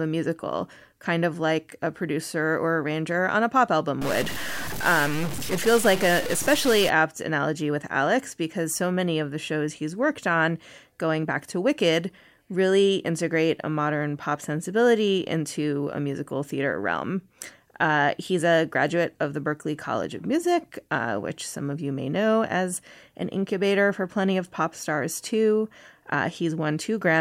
a musical, kind of like a producer or arranger on a pop album would. Um, it feels like an especially apt analogy with Alex because so many of the shows he's worked on, going back to Wicked, really integrate a modern pop sensibility into a musical theater realm. Uh, he's a graduate of the Berklee College of Music, uh, which some of you may know as an incubator for plenty of pop stars, too. Uh, he's won two